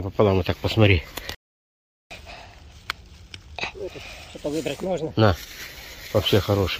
пополам, вот так посмотри. Что-то выбрать можно. На. Вообще хороший.